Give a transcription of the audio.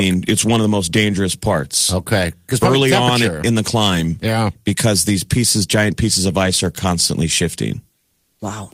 mean, it's one of the most dangerous parts. Okay, because early on in the climb, yeah, because these pieces, giant pieces of ice, are constantly shifting. Wow,